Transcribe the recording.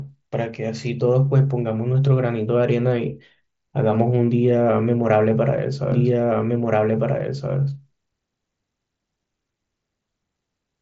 para que así todos pues pongamos nuestro granito de arena y hagamos un día memorable para él, ¿sabes?